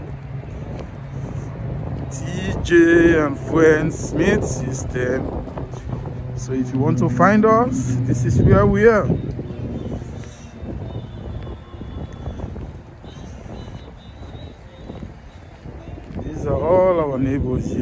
TJ and Friends Smith System so if you want to find us, this is where we are. These are all our neighbors